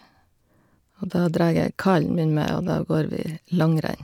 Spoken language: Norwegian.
Og da dræg jeg kallen min med, og da går vi langrenn.